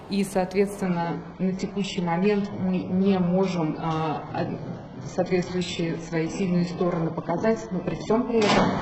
И, соответственно, на текущий момент мы не можем а, соответствующие свои сильные стороны показать, но при всем при этом